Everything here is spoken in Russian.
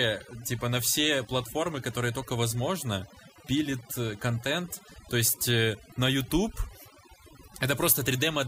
типа, на все платформы, которые только возможно, пилит э, контент. То есть э, на YouTube это просто